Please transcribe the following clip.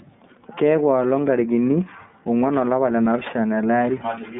keku a olong ntarikini onguan olapa le naapishana ele ari